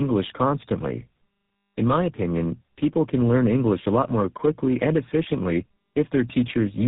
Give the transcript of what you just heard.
English constantly. In my opinion, people can learn English a lot more quickly and efficiently if their teachers